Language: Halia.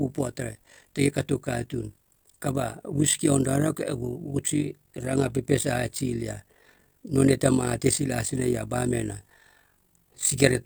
pöpöa te tegi katu katuun, kaba wiski on da rok egu egu tsi ranga pepesa hatsi lia, nonei tema atei sila has nea baman a sigeret